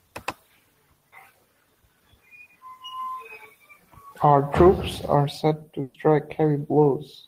Our troops are set to strike heavy blows.